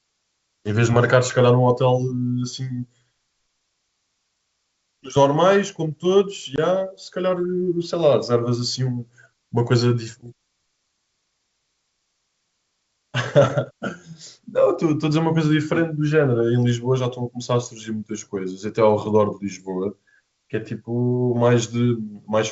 Em vez de marcar, se calhar, num hotel eh, assim, dos normais, como todos, já, se calhar, eh, sei lá, reservas assim um- uma coisa diferente. Não, estou estou a dizer uma coisa diferente do género. Em Lisboa já estão a começar a surgir muitas coisas, até ao redor de Lisboa, que é tipo mais de mais